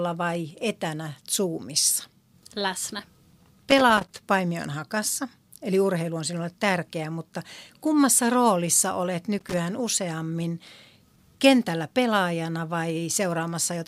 vai etänä Zoomissa? Läsnä. Pelaat Paimion hakassa? Eli urheilu on sinulle tärkeää, mutta kummassa roolissa olet nykyään useammin? Kentällä pelaajana vai seuraamassa